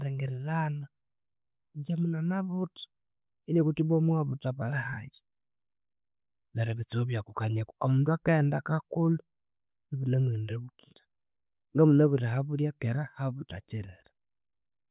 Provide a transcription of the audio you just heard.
thwamabiriringirirana. Ingye munanabutha inabulhya athi bwa abawabutha balihayi neryo ebitsibu ibyakukanyako. Omundu akaghenda akakulha ibunemuwenda bukira. Ngamunabwire ahabulhyakera habuthakyirire.